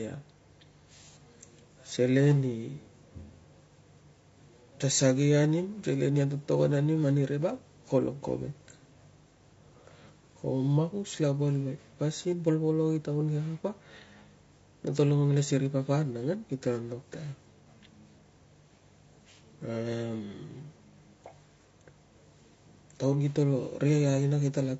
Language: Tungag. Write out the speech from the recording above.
a selen i sasagi anim, selen i atotogon anim, ani ri vap kolo kovek. Ko magus lava luai. Pasin polpolok i taun ke kapa, noto longong le si ri papa anangan, kita antok ta taun kito lo, ri aina kito lo